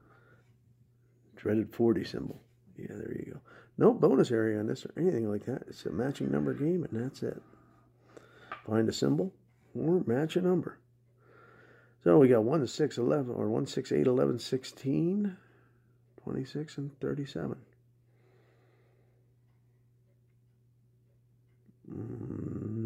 Dreaded 40 symbol. Yeah, there you go. No bonus area on this or anything like that. It's a matching number game, and that's it. Find a symbol or match a number. So we got 1, 6, 11, or 1, 6, 8, 11, 16, 26, and 37. Mm, no,